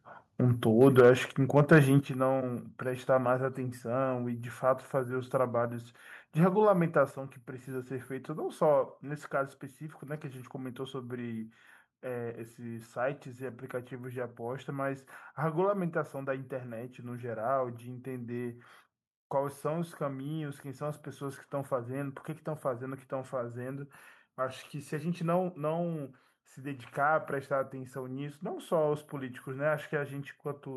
um todo. Eu acho que enquanto a gente não prestar mais atenção e de fato fazer os trabalhos de regulamentação que precisa ser feito, não só nesse caso específico, né, que a gente comentou sobre eh, esses sites e aplicativos de aposta, mas a regulamentação da internet no geral, de entender quais são os caminhos, quem são as pessoas que estão fazendo, por que que estão fazendo o que estão fazendo. Acho que se a gente não, não se dedicar a prestar atenção nisso, não só os políticos, né? Acho que a gente, quanto